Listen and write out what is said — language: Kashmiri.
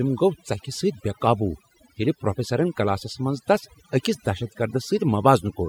علم گو ژکھِ سۭتۍ بے قابو ییلِہ پروفیسرن کلاسس منٛز تس أکس دہشت گردس سۭتۍ موازنہ کوٚر۔